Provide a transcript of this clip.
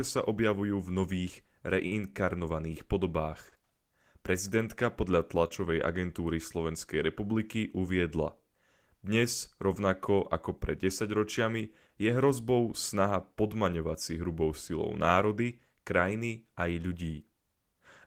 sa objavujú v nových, reinkarnovaných podobách. Prezidentka podľa tlačovej agentúry Slovenskej republiky uviedla Dnes, rovnako ako pred 10 ročiami, je hrozbou snaha podmaňovať si hrubou silou národy, krajiny aj ľudí.